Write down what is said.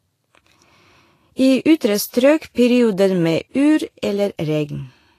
I ytre strøk perioder med yr eller regn.